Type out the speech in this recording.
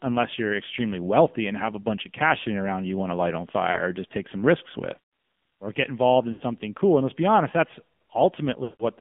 unless you're extremely wealthy and have a bunch of cash sitting around you want to light on fire or just take some risks with or get involved in something cool. And let's be honest, that's ultimately what the